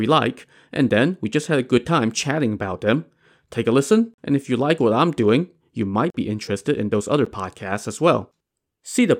we like, and then we just had a good time chatting about them. Take a listen, and if you like what I'm doing, you might be interested in those other podcasts as well. See the